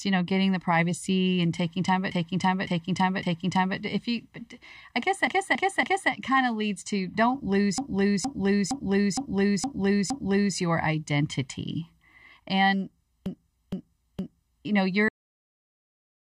you know, getting the privacy and taking time. But if you, but I guess that kind of leads to don't lose your identity, and you know, you're